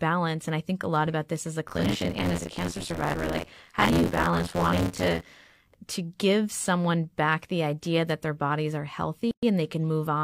balance? And I think a lot about this as a clinician and as a cancer survivor, like how do you balance wanting to to give someone back the idea that their bodies are healthy and they can move